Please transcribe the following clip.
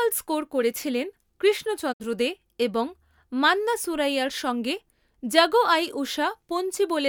score করেছিলেন কৃষ্ণচন্দ্র দে এবং মান্না সুরাইয়ার সঙ্গে ‘জাগো আয়ি উষা পোঞ্চি বোলে